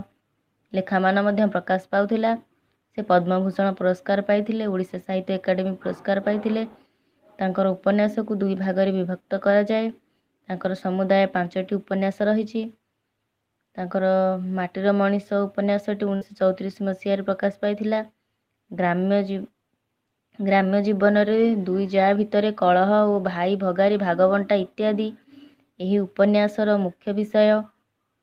ଲେଖାମାନ ମଧ୍ୟ ପ୍ରକାଶ ପାଉଥିଲା ସେ ପଦ୍ମଭୂଷଣ ପୁରସ୍କାର ପାଇଥିଲେ ଓଡ଼ିଶା ସାହିତ୍ୟ ଏକାଡେମୀ ପୁରସ୍କାର ପାଇଥିଲେ ତାଙ୍କର ଉପନ୍ୟାସକୁ ଦୁଇ ଭାଗରେ ବିଭକ୍ତ କରାଯାଏ ତାଙ୍କର ସମୁଦାୟ ପାଞ୍ଚଟି ଉପନ୍ୟାସ ରହିଛି ତାଙ୍କର ମାଟିର ମଣିଷ ଉପନ୍ୟାସଟି ଉଣେଇଶହ ଚଉତିରିଶ ମସିହାରେ ପ୍ରକାଶ ପାଇଥିଲା ଗ୍ରାମ୍ୟ ଗ୍ରାମ୍ୟ ଜୀବନରେ ଦୁଇ ଯାଆ ଭିତରେ କଳହ ଓ ଭାଇ ଭଗାରୀ ଭାଗବଣ୍ଟା ଇତ୍ୟାଦି ଏହି ଉପନ୍ୟାସର ମୁଖ୍ୟ ବିଷୟ